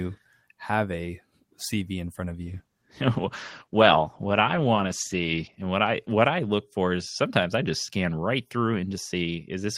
you have a cv in front of you well what i want to see and what i what i look for is sometimes i just scan right through and just see is this